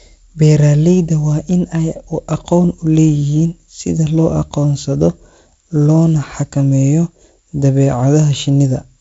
Beeralayda waa in ay aqoon u leeyihiin sida loo aqoonsado loona xakameeyo dabeecadaha shinnida.